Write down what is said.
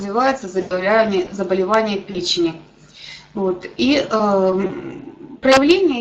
развивается заболевание, заболевание печени. Вот. И э, проявления